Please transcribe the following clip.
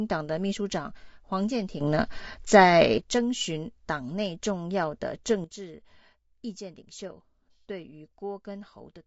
党的秘书长黄建廷呢在征询党内重要的政治意见领袖对于郭跟侯的